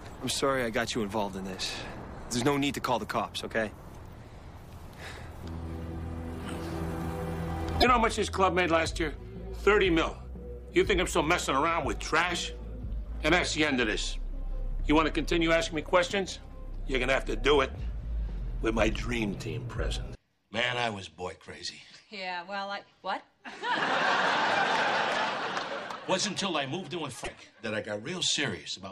I'm sorry I got you involved in this. There's no need to call the cops, okay? You know how much this club made last year? 30 mil. You think I'm still messing around with trash? And that's the end of this. You want to continue asking me questions? You're going to have to do it with my dream team present. Man, I was boy crazy. Yeah, well, I... What? Wasn't until I moved in with Frank that I got real serious about